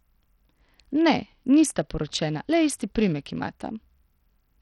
Ne, nista poročena, le isti priimek imata.